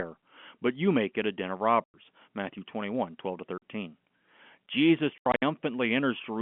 but you make it a den of robbers. Matthew 21, 12 13. Jesus triumphantly enters